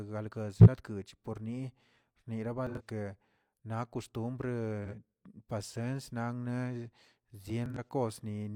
kagal yezlakoch por niꞌi rniraba de ke naꞌ kostumbre pasens na nez zien rakos nini